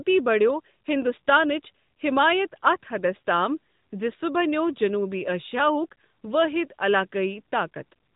سۭتۍ بڑیو ہندوستانٕچ حمایت اتھ حدس تام زِ سۄ بنیو جنوبی ایشاہُک وٲحد علاقٲئی طاقت۔